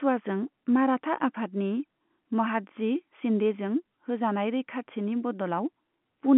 पेशवाजों माराठा आफादनि महादजी शिन्देजों होजानाय रैखाथिनि बदलाव